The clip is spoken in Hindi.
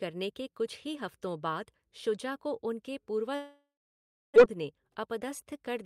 करने के कुछ ही हफ्तों बाद शुजा को उनके पूर्वाधिकारी महमूद ने अपदस्थ कर